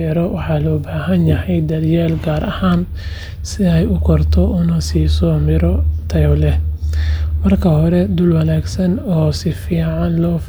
beero waxaa loo baahan yahay daryeel gaar ah si ay u korto una siiso miro tayo leh. Marka hore dhul wanaagsan oo si fiican loo